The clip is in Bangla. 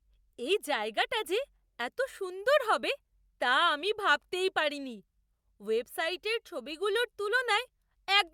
এই জায়গাটা যে এত সুন্দর হবে তা আমি ভাবতেই পারিনি। ওয়েবসাইটের ছবিগুলোর তুলনায়